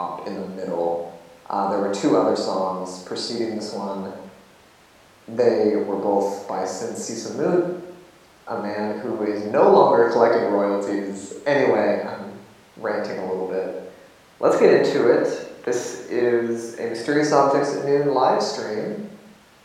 in the middle. Uh, there were two other songs preceding this one. They were both by Sinn Sisamouth, a man who is no longer collecting royalties. Anyway, I'm ranting a little bit. Let's get into it. This is a Mysterious Objects at Noon live stream.